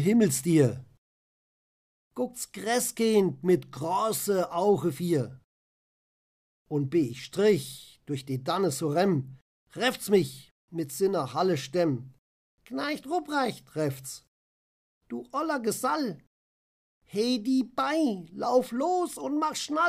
Himmelstier. Guckt's Gresskind mit große Auche vier. Und bi ich strich durch die Danne so rem, trefft's mich mit sinner Halle stemm. Kneicht rupreich trefft's. Du oller Gesall, hey die bei, lauf los und mach schnall.